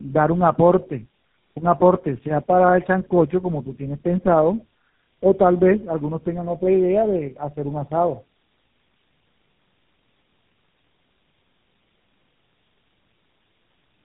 dar un aporte, un aporte, sea para el sancocho como tú tienes pensado, o tal vez algunos tengan otra idea de hacer un asado.